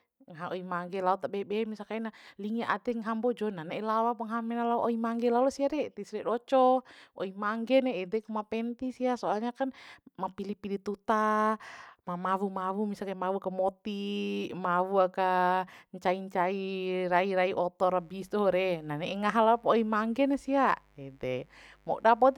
Ngaha oi mangge lao tebebe misa kaina lingi ade ngaha mbojo na ne'e lalop ngaha mena lo oi mangge lalo sia re tis re doco oi mangge ni ede kum penti sia soalnya kan ma pili pili tuta ma mawu mawu misa kaim mawu aka moti mawu aka ncai ncai rai rai oto ra bis doho re na ne'e ngaha laop oi mangge na sia ede moda poda